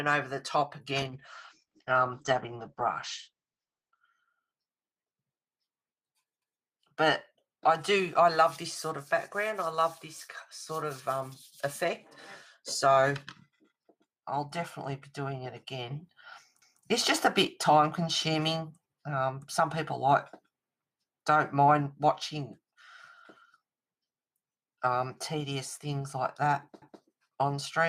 went over the top again um, dabbing the brush. But I do, I love this sort of background. I love this sort of um, effect. So I'll definitely be doing it again. It's just a bit time consuming. Um, some people like don't mind watching um, tedious things like that on stream.